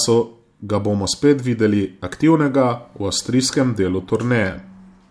ga bomo spet videli aktivnega v avstrijskem delu turneje.